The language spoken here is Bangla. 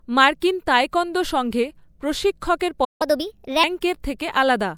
মার্কিন তায়েক্বন্দ সংঘে প্রশিক্ষকের পদবি র‍্যাংকের থেকে আলাদা।